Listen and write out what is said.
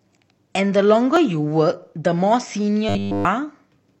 and the longer you work the more senior you are